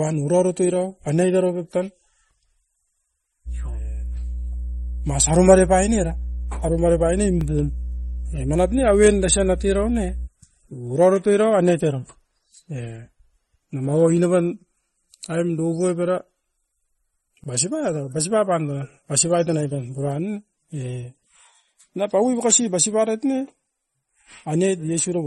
evan uraurutui rau anait era pep tan masaru mari painera, arumai rupai nimpun. E manap ne aveon dasia natuirain ne uraurotoi rau an'et era, e maua i noven taim dukoip era maisipait o maisipa apandum, asipai tunai tan puran ne, e nia paui makasi to basi paroit ne. Ainet nesiroi